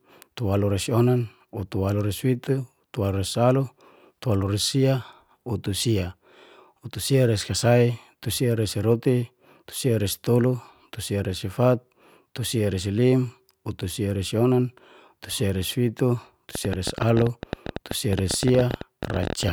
utuwalu resionan, utuwalu resi fitu, utuwalu resi alu, utuwalu resi sia, utusia. Utusia resi kasai, utusia resi roti, utusia resi tolu, utusia resi fat, utusia resi lim, utusia resi onan, utusia resi fitu, utusia resi alu, utusia resi sia, raca.